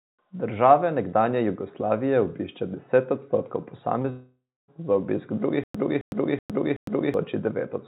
Države nekdanje Jugoslavije obišče deset odstotkov posameznikov, za obisk drugih odloči devet